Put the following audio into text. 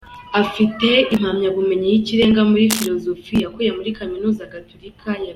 Afite impamyabumenyi y’Ikirenga muri ‘Philosophie’ yakuye muri Kaminuza Gatolika ya